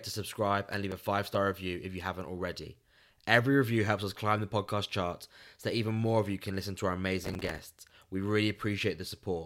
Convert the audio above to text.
to subscribe and leave a five star review if you haven't already. Every review helps us climb the podcast charts so that even more of you can listen to our amazing guests. We really appreciate the support.